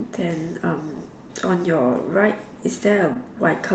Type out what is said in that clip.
then um on your right is there a white